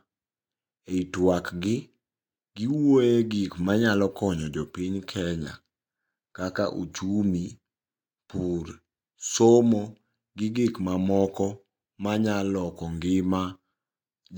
e twakgi giwuoyo e gik manyalo konyo jopiny Kenya kaka uchumi, pur, somo gi gikmamoko manyaloko ngima